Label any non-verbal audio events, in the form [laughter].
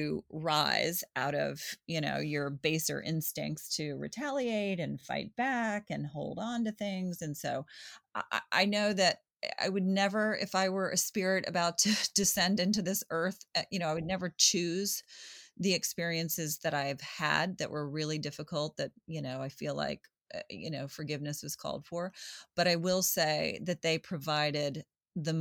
rise out of, you know, your baser instincts to retaliate and fight back and hold on to things. And so I, I know that I would never, if I were a spirit about to [laughs] descend into this earth, eh, you know, I would never choose the experiences that I've had that were really difficult that, you know, I feel like uh, you know forgiveness was called for but i will say that they provided the